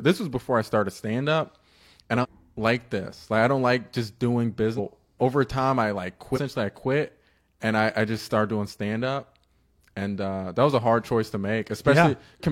This was before I started stand up, and like this. Like I don't like just doing business. over time, I like quit. Essentially, I quit, and I, I just started doing stand up and uh, that was a hard choice to make, especially